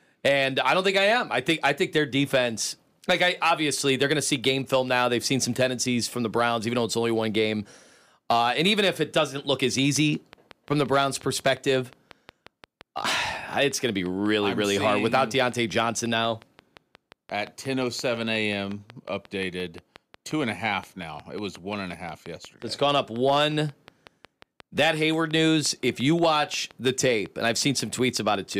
and I don't think I am. I think I think their defense. Like I obviously they're going to see game film now. They've seen some tendencies from the Browns, even though it's only one game. Uh, and even if it doesn't look as easy from the Browns' perspective, uh, it's going to be really, I'm really hard without Diontae Johnson now. At 10:07 a.m. updated, two and a half now. It was one and a half yesterday. It's gone up one. That Hayward news. If you watch the tape, and I've seen some tweets about it